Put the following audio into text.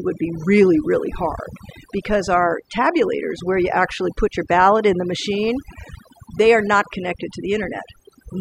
would be really, really hard because our tabulators, where you actually put your ballot in the machine, they are not connected to the internet.